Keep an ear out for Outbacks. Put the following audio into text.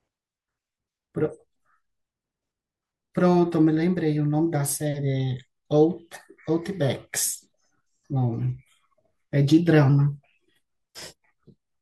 Pro- Pronto, eu me lembrei, o nome da série é Out, Outbacks, nome. É de drama.